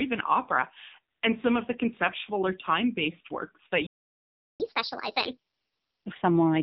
even opera and some of the conceptual or time based works that you specialize in? Someone like